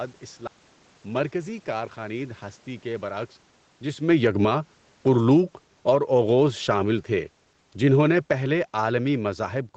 اسلام مرکزی کارخانید ہستی کے برعکس جس میں یگما، قرلوق اور اوغوز شامل تھے جنہوں نے پہلے عالمی مذاہب